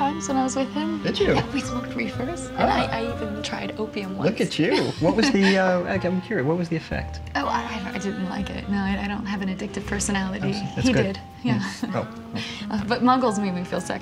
times when I was with him. Did you? Yeah, we smoked reefers, and I, I, even tried opium once. Look at you. What was the, uh, I'm curious, what was the effect? Oh, I, I didn't like it. No, I, don't have an addictive personality. Oh, he good. did, yeah. Oh. oh. Uh, but muggles made me feel